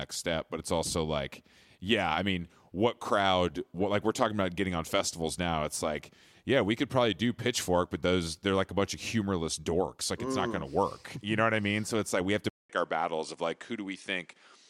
next step, but it's also like, yeah, I mean, what crowd? What like we're talking about getting on festivals now? It's like, yeah, we could probably do Pitchfork, but those they're like a bunch of humorless dorks. Like it's mm. not going to work. You know what I mean? So it's like we have to pick our battles of like who do we think